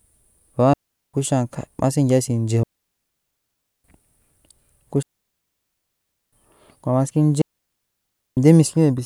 nbiwama kashan masen gyɛp senje ma seke jee bi seke nyi inde b